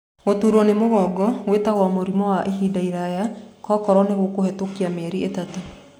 Gũturo nĩ mũgongo gwĩtagwo mũrĩmũ wa ihinda rĩraya koro nĩgũkũhĩtũka mieri ĩtatũ.